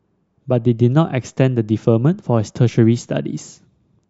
but they did not extend the deferment for his tertiary studies